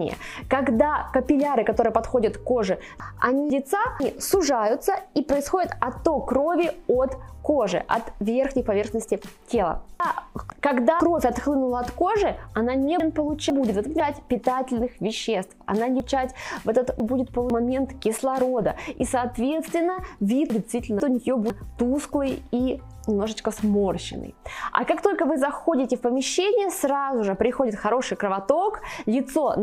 когда капилляры, которые подходят к коже лица, они сужаются и происходит отток крови от кожи, от верхней поверхности тела. Когда кровь отхлынула от кожи, она не будет в этот момент получать питательных веществ, она не будет получать в этот момент кислорода, и, соответственно, вид у нее будет действительно тусклый и немножечко сморщенный. А как только вы заходите в помещение, сразу же приходит хороший кровоток, лицо